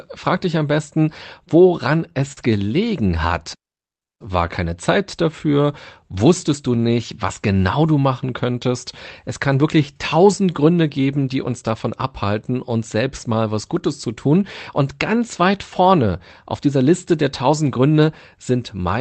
frag dich am besten, woran es gelegen hat, war keine Zeit dafür, wusstest du nicht, was genau du machen könntest. Es kann wirklich tausend Gründe geben, die uns davon abhalten, uns selbst mal was Gutes zu tun. Und ganz weit vorne auf dieser Liste der tausend Gründe sind